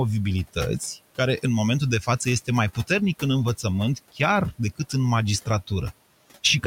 inamovibilități care în momentul de față este mai puternic în învățământ chiar decât în magistratură și